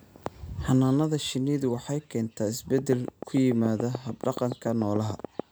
Xannaanada shinnidu waxay keentaa isbeddel ku yimaada hab-dhaqanka noolaha.